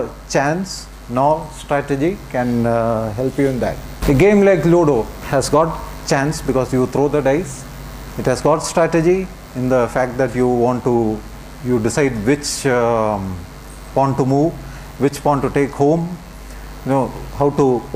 chance nor strategy can uh, help you in that. A game like Ludo has got chance because you throw the dice. It has got strategy in the fact that you want to, you decide which um, pawn to move, which pawn to take home, you know, how to